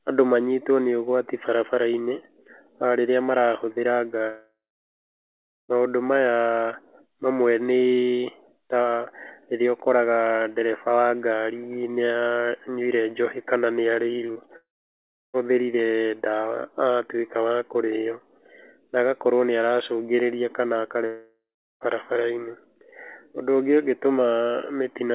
andũ manyitwo nĩ ũgwati barabara-inĩ rĩrĩa marahũthĩra ngari Maũndũ maya mamwe nĩ ta rĩrĩa ũkoraga ndereba wa ngari nĩ anyuĩre njohi, kana nĩ arĩirwo, ahũthĩrire ndawa atuĩka wa kũrĩyo na agakũrwo nĩ aracũngĩrĩria kana akarehe barabara-inĩ. Ũndũ ũngĩ ũngĩtũma mĩtino